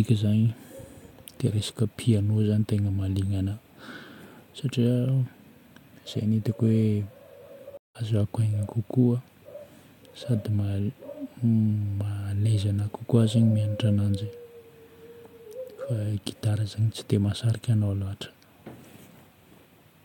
zagny dia resaka piano zagny tegna mahaliagna ana satria izay no hitako hoe ahazoako aigna kokoa sady maha- maha à l'aise anahy kokoa zegny mianatra ananjy. Fa gitara zagny tsy dia mahasarika anahy loatra.